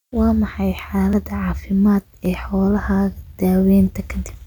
Waa maxay xaalada caafimaad ee xoolahaaga daawaynta ka dib?